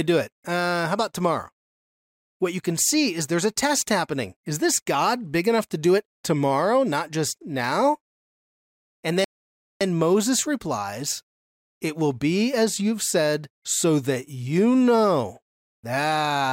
do it? Uh, how about tomorrow? what you can see is there's a test happening. Is this God big enough to do it tomorrow, not just now? And then Moses replies, It will be as you've said, so that you know. Ah,